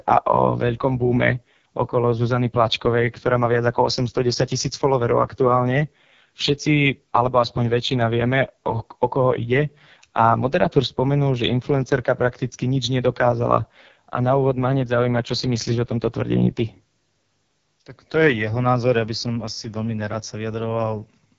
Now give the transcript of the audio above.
a o veľkom búme okolo Zuzany Plačkovej, ktorá má viac ako 810 tisíc followerov aktuálne. Všetci, alebo aspoň väčšina, vieme, o, o koho ide. A moderátor spomenul, že influencerka prakticky nič nedokázala. A na úvod ma hneď zaujíma, čo si myslíš o tomto tvrdení ty. Tak to je jeho názor, ja by som asi veľmi nerád sa vyjadroval